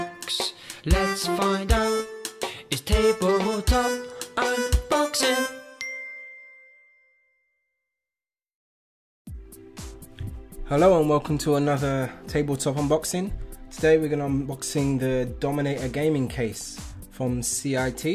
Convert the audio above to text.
box? Let's find out. It's tabletop unboxing. Hello and welcome to another tabletop unboxing. Today we're going to unboxing the Dominator gaming case from CIT.